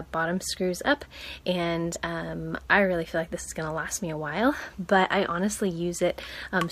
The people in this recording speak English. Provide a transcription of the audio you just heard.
bottom screws up and um, I really feel like this is gonna last me a while but I honestly use it um,